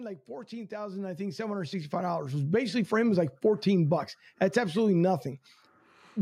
like fourteen thousand, I think seven hundred sixty-five dollars. Was basically for him was like fourteen bucks. That's absolutely nothing